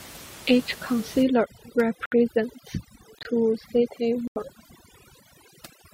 Each councillor represents two city wards.